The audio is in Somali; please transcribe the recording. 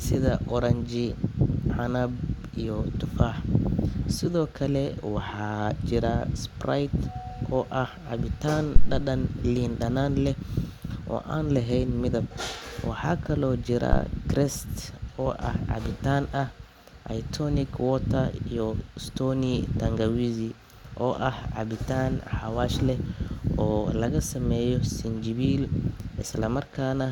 sida oranji, canab iyo tufaax. Sidoo kale, waxaa jira Sprite oo ah cabitaan dhadhan liin dhanaan leh oo aan lahayn midab. Waxaa kaloo jira Krest oo ah cabitaan ah tonic water, iyo Stoney Tangawizi oo ah cabitaan xawaash leh oo laga sameeyay sinjibiil, islamarkaana